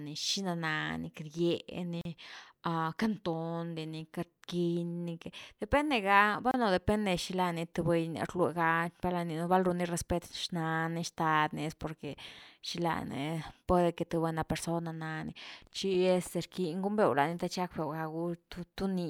ni xina nani, queity gieni queity nton dy n, queity quiñ ni que, depende ga, bueno depende xilani th uny rlui gapa valna run ni respet xnan ni, xtad ni es porque puede que th buena persona nani chi este rquiñ ginbeu la ni te chi gackbeu tu